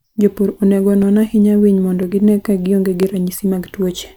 Jopur onego onon ahinya winy mondo gine ka gionge gi ranyisi mag tuoche.